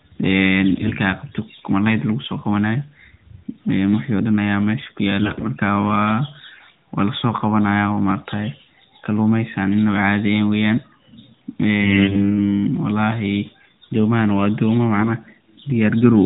ilkaha qabte oo malaayda lagu soo qabanaaye, wixi oo dan ayaa meesha kuyaala, marka waa lasoo qabanaayo oo kaluumeysi inaba caadi eheen ayaa dacaaya, walahi doomaha na waa dooma diyaar galoow